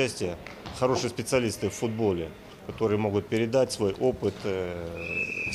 участие хорошие специалисты в футболе, которые могут передать свой опыт, э,